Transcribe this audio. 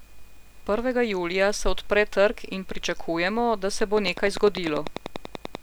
Prvega julija se odpre trg in pričakujemo, da se bo nekaj zgodilo.